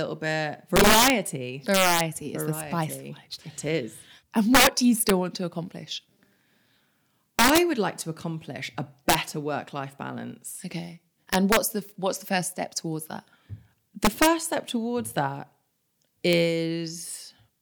little bit. Variety. Yeah. Variety is variety. the spice of It is. And what do you still want to accomplish? I would like to accomplish a better work life balance. Okay. And what's the what's the first step towards that? the first step towards that is